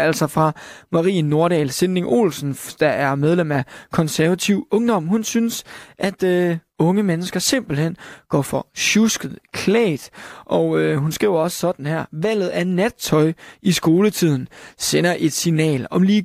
altså fra Marie Nordahl Sinding Olsen, der er medlem af Konservativ Ungdom. Hun synes, at øh, unge mennesker simpelthen går for tjusket klædt. Og øh, hun skriver også sådan her, valget af nattøj i skoletiden sender et signal om